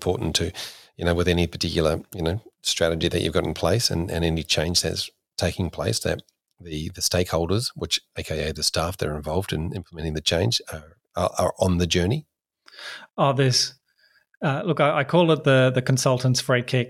important to, you know, with any particular, you know, strategy that you've got in place and, and any change that's taking place that the the stakeholders, which aka the staff that are involved in implementing the change, are, are, are on the journey? Oh, there's uh, look, I, I, call it the the consultant's free kick.